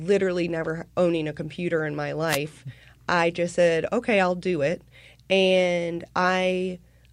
literally never owning a computer in my life, I just said, okay, I'll do it and I